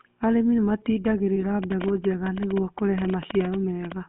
Arĩmi nĩ matindagĩrĩra mbegũ njega niguo kũrehe maciaro mega